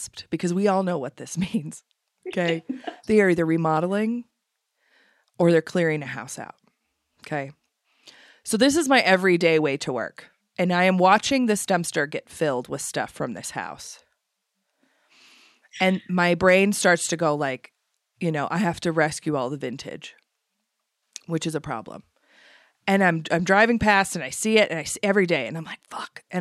because we all know what this means. Okay. they are either remodeling or they're clearing a house out. Okay. So, this is my everyday way to work. And I am watching this dumpster get filled with stuff from this house. And my brain starts to go, like, you know, I have to rescue all the vintage, which is a problem and I'm I'm driving past and I see it and I see every day and I'm like fuck and